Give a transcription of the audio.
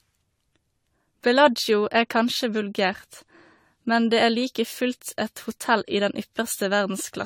Bellagio er kanskje vulgært, men det er like fullt et hotell i den ypperste verdensklasse.